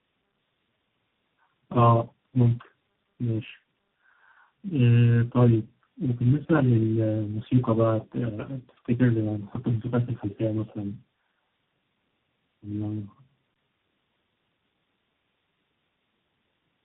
اه ممكن ماشي إيه طيب وبالنسبة للموسيقى بقى ت- تفتكر نحط موسيقى في الخلفية مثلا ولا ما-